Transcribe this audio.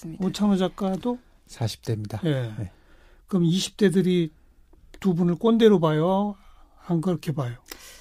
왔습니다. 오창호 작가도 40대입니다. 예. 네. 그럼 20대들이 두 분을 꼰대로 봐요? 안 그렇게 봐요?